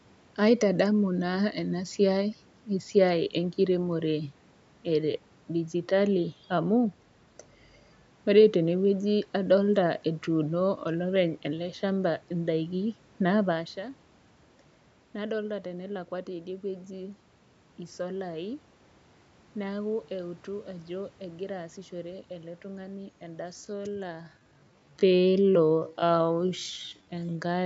Aitadamu naa ena siai, esiai enkiremore e digitali amu, adolita etuuno olopeny ele shamba indaiki napaasha. Nadolita te enelakwa te idie wueji isolai, neaku eutu ajo egira aaishore elde tung'ani enda sola pee elo aosh enkare